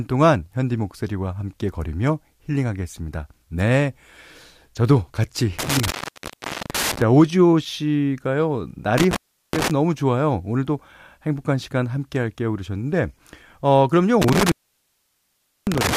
동안 현디 목소리와 함께 걸으며 힐링하겠습니다. 네. 저도 같이 자, 오지호 씨가요, 날이 너무 좋아요. 오늘도 행복한 시간 함께 할게요. 그러셨는데, 어, 그럼요, 노래들,